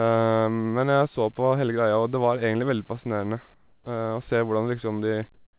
Men jeg så på hele greia, og det var egentlig veldig fascinerende å se hvordan liksom de